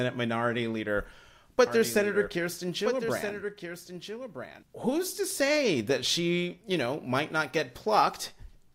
Senate Minority Leader. But there's Senator Kirsten Gillibrand. Who's to say that she, you know, might not get plucked